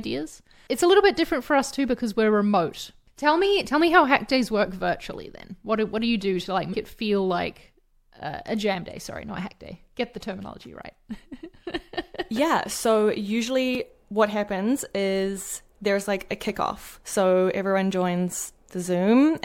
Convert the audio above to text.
ideas. It's a little bit different for us too because we're remote. Tell me, tell me how hack days work virtually. Then what do, what do you do to like it feel like uh, a jam day? Sorry, not a hack day. Get the terminology right. yeah. So usually, what happens is there's like a kickoff. So everyone joins the Zoom